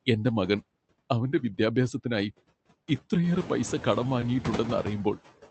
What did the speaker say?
എൻ്റെ മകൻ അവൻ്റെ വിദ്യാഭ്യാസത്തിനായി ഇത്രയേറെ പൈസ കടം വാങ്ങിയിട്ടുണ്ടെന്ന് അറിയുമ്പോൾ